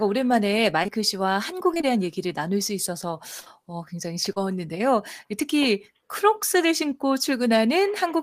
오랜만에 마이클 씨와 한국에 대한 얘기를 나눌 수 있어서 어, 굉장히 즐거웠는데요. 특히 크록스를 신고 출근하는 한국